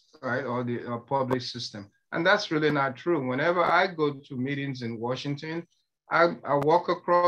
right, or the or public system. And that's really not true. Whenever I go to meetings in Washington, I, I walk across